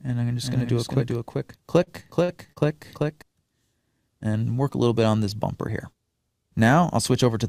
and I'm just going to do a quick click, click, and work a little bit on this bumper here. Now I'll switch over to